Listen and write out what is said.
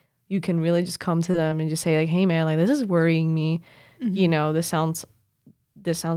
you can really just come to them and just say like hey man like this is worrying me mm-hmm. you know this sounds this sounds